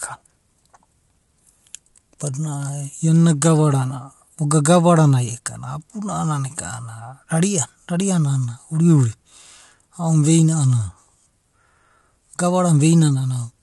babakana iana ena gavara na. vogana gavara naeka’ananai. rari’a. rari’ana uriuri. veina anana. gavara na veinana a’anana